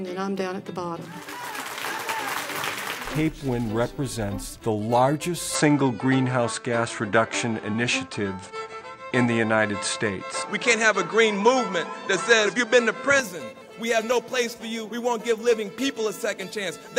and I'm down at the bottom. Cape Wind represents the largest single greenhouse gas reduction initiative in the United States. We can't have a green movement that says, if you've been to prison, we have no place for you, we won't give living people a second chance.